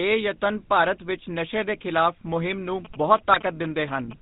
ਇਹ ਯਤਨ ਭਾਰਤ ਵਿੱਚ ਨਸ਼ੇ ਦੇ ਖ਼ਿਲਾਫ਼ ਮੁਹਿੰਮ ਨੂੰ ਬਹੁਤ ਤਾਕਤ ਦਿੰਦੇ ਹਨ।